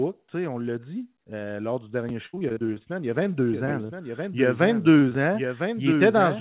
York. Tu sais, on l'a dit euh, lors du dernier show il y a deux semaines. Il y a 22 ans. Il y a 22 ans, il était dans une